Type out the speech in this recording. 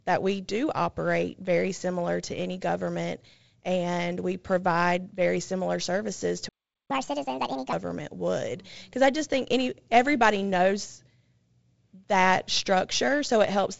that we do operate very similar to any government, and we provide very similar services to our citizens that any government would. Because I just think any everybody knows that structure, so it helps